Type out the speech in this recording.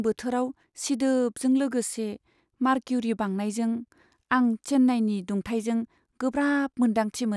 बोथोराव सिदोबजों लोगोसे मारक्युरि बांनायजों आं चेन्नाईनि दुंथाइजों गोब्राब मोनदांथि